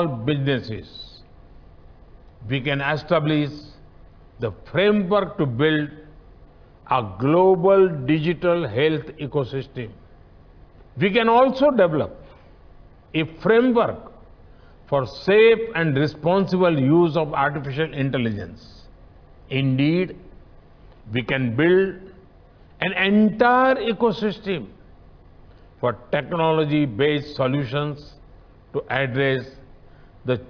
businesses. We can establish the framework to build a global digital health ecosystem. We can also develop a framework for safe and responsible use of artificial intelligence. Indeed, we can build an entire ecosystem for technology-based solutions to address the